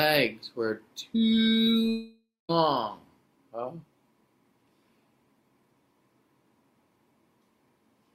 legs were too long. Huh?